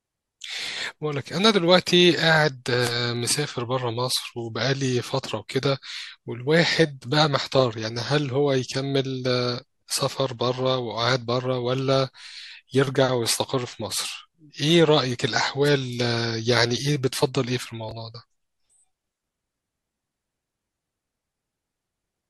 بقول لك انا دلوقتي قاعد آه، مسافر بره مصر وبقالي فترة وكده والواحد بقى محتار يعني هل هو يكمل آه، سفر بره وقعد بره ولا يرجع ويستقر في مصر؟ ايه رأيك الاحوال آه، يعني ايه بتفضل ايه في الموضوع ده؟